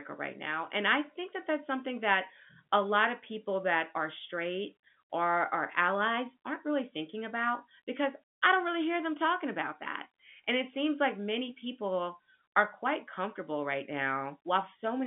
right now? And I think that that's something that a lot of people that are straight or are allies aren't really thinking about because I don't really hear them talking about that. And it seems like many people are quite comfortable right now while so many